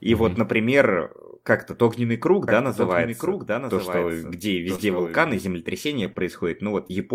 И mm-hmm. вот, например, как то огненный круг, да, называется, то, что где везде вулканы, землетрясения происходят, ну вот